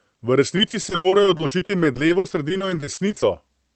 V resnici se morajo odločiti med levo sredino in desnico!